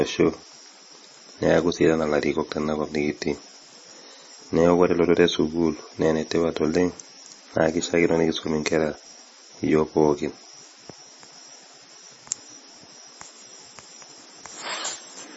olosho